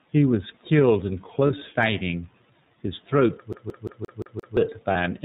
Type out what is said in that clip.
He was killed in close fighting; his throat was slit by an